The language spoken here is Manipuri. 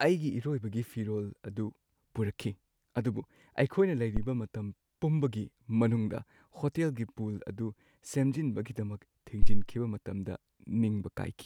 ꯑꯩꯒꯤ ꯏꯔꯣꯏꯕꯒꯤ ꯐꯤꯔꯣꯜ ꯑꯗꯨ ꯄꯨꯔꯛꯈꯤ ꯑꯗꯨꯕꯨ ꯑꯩꯈꯣꯏꯅ ꯂꯩꯔꯤꯕ ꯃꯇꯝ ꯄꯨꯝꯕꯒꯤ ꯃꯅꯨꯡꯗ ꯍꯣꯇꯦꯜꯒꯤ ꯄꯨꯜ ꯑꯗꯨ ꯁꯦꯝꯖꯤꯟꯕꯒꯤꯗꯃꯛ ꯊꯤꯡꯖꯤꯟꯈꯤꯕ ꯃꯇꯝꯗ ꯅꯤꯡꯕ ꯀꯥꯏꯈꯤ꯫